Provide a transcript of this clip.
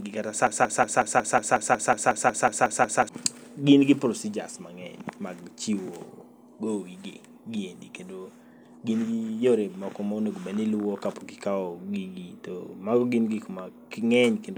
kata Sacco gin gi procedures mang'eny mag chiwo gowi gi giendi kendo gin gi yore moko monegobedni iluwo kapok ikawo gigi to mano gin gikma kgi ng'eny kendo.